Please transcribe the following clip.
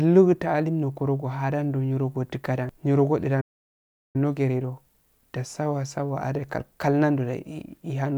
ullugu taalim nogoro gohadan nyiro gu gudugadan nyirogo odudan no garedo dasawa sawa adu kal kal ihanno